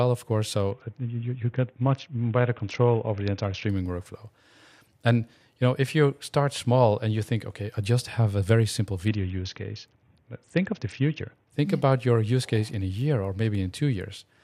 well, of course. So uh, you you get much better control over the entire streaming workflow, and you know, if you start small and you think, okay, I just have a very simple video use case, but think of the future. Think yeah. Mm-hmm. about your use case in a year or maybe in two years.